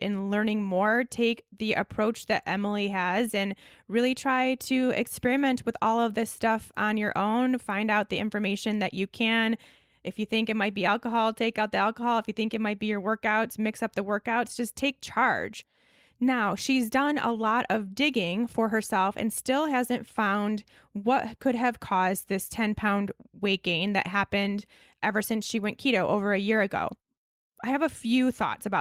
in learning more, take the approach that Emily has and really try to experiment with all of this stuff on your own. Find out the information that you can if you think it might be alcohol, take out the alcohol. If you think it might be your workouts, mix up the workouts. Just take charge. Now, she's done a lot of digging for herself and still hasn't found what could have caused this 10 pound weight gain that happened ever since she went keto over a year ago. I have a few thoughts about